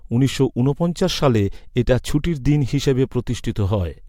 উনিশশো ঊনপঞ্চাশ সালে এটা ছুটির দিন হিসাবে প্রতিষ্ঠিত হয়।